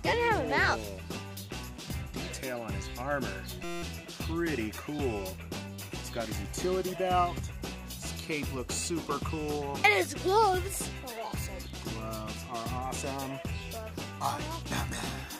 doesn't have a mouth detail on his armor. Pretty cool. He's got his utility belt. His cape looks super cool. And his gloves are awesome. Gloves are awesome. Gloves. Batman.